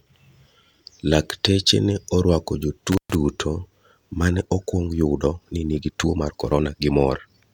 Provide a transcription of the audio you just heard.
Lakteche ne orwako jotuo duto ma ne okwong yudo ni nigi tuo mar corona gi mor.